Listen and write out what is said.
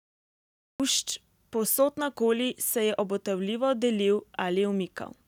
hrušč trušč povsod naokoli se je obotavljivo delil ali umikal.